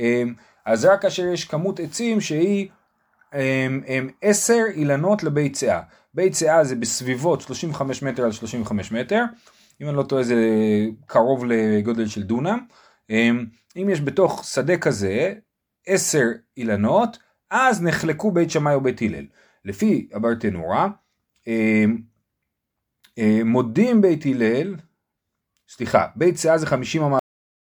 אה, אז זה רק כאשר יש כמות עצים שהיא הם, הם 10 אילנות לבית סאה. בית סאה זה בסביבות 35 מטר על 35 מטר, אם אני לא טועה זה קרוב לגודל של דונם. אמ, אם יש בתוך שדה כזה 10 אילנות, אז נחלקו בית שמאי ובית הלל. לפי אברטנורה, אמ, אמ, מודים בית הלל, סליחה, בית סאה זה 50 אמה